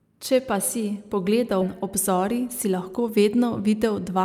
Če pa si pogledal ob zori, si lahko vedno videl dva